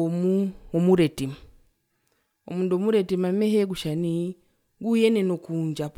womuu womuretima omundu womuretima mehee kutja nai nguyenena okuundja poo